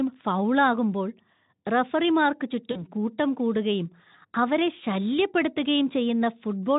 foul ആകുമ്പോൾ റഫറിമാർക്ക് ചുറ്റും കൂട്ടംകൂടുകയും ,അവരെ ശല്യപ്പെടുത്തുകയും ചെയ്യുന്ന ഫുട്ബോൾ